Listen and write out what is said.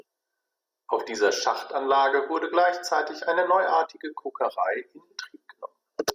Auf dieser Schachtanlage wurde gleichzeitig eine neuartige Kokerei in Betrieb genommen.